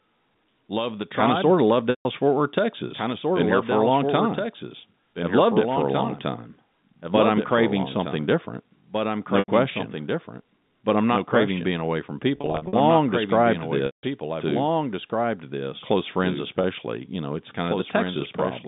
Love the tribe. Kind of sort of love Dallas Fort Worth, Texas. Been here for a long time. Have loved it for a long time. But I'm craving something different. No question. But I'm not craving being away from people. I've long described this to close friends, especially, you know, it's kind of the Texas problem.